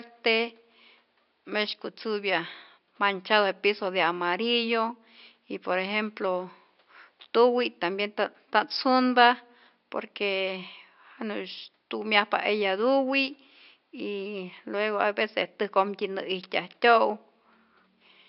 fuerte, mesyku tzäpya manchado je piso de amarillo y por ejemplo tuwi' tambien nta't nta't sunpa por que janu'sy tu'myajpa eya tuwi' y luego hay veces täjkojmtyi nä ijtyajtyo'u.